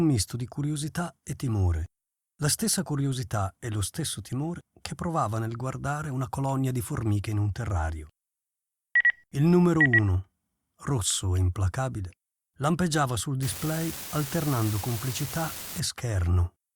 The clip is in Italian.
misto di curiosità e timore. La stessa curiosità e lo stesso timore che provava nel guardare una colonia di formiche in un terrario. Il numero uno, rosso e implacabile, lampeggiava sul display alternando complicità e scherno.